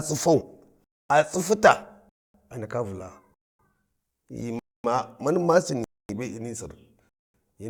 tsifau a tsifitita dusa Vula a ghi ma mani ma Sinni be ma ni Sir, Yandi